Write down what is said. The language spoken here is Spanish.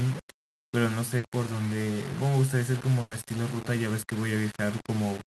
bien, pero no sé por dónde... Bueno, me gustaría hacer como un estilo ruta, ya ves que voy a viajar como